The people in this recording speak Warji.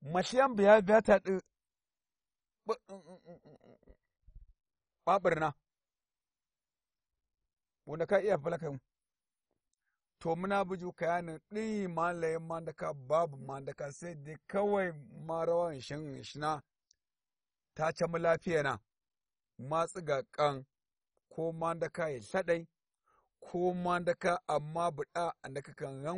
Mathiya buy a zha ta di ``um- um`` baburna, wu ndaka iya pulakayu, to muna buju Kayani din ghi ma layi ma ndaka babu ma ndaka, sai dai kawai ma rawa ghinashin ghinshina ta camu latiyanu ma tsiga kan ko ma ndaka ghi lthadai ko ma ndaka amma bu da a ndakhi kan ghan